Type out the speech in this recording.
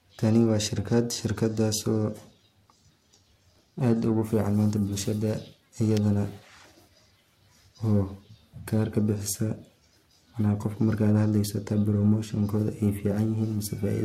Tani waa shirkad, shirkadasii oo aad ogu fican manta bulshada ayadana karka bixiso cala qof marka lahadleyso hata promotionkoda ay fican yehe mase faa'iidada